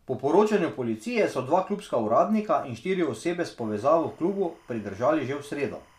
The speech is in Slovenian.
Po poročanju policije so dva klubska uradnika in štiri osebe s povezavo v klubu pridržali že v sredo.